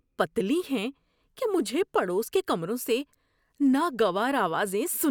پتلی ہیں کہ مجھے پڑوس کے کمروں سے ناگوار آوازیں